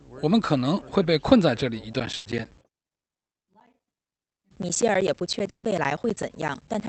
我们可能会被困在这里一段时间。米歇尔也不确定未来会怎样，但他试